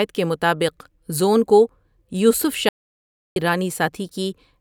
کے مطابق زون کو یوسف شاہ رانی ساتھی کی